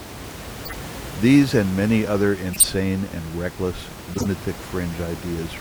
These and many other insane and reckless lunatic fringe ideas